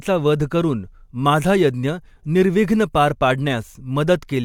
वध करून माझा यज्ञ निर्विघ्न पार पाडण्यास मदत केली.